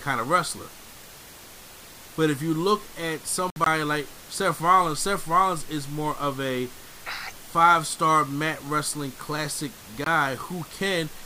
kind of wrestler. But if you look at somebody like Seth Rollins. Seth Rollins is more of a five star mat wrestling classic guy who can,